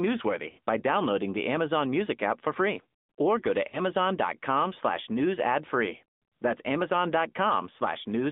newsworthy by downloading the Amazon Music app for free or go to amazon.com slash news ad free. That's amazon.com slash news